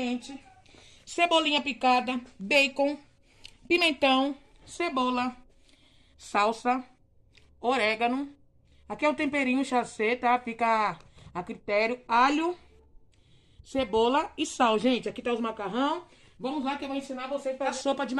Cebolinha picada, bacon, pimentão, cebola, salsa, orégano, Aqui é o temperinho chassê, tá? Fica a critério. Alho, cebola e sal, gente. Aqui tá os macarrão. Vamos lá que eu vou ensinar vocês a sopa de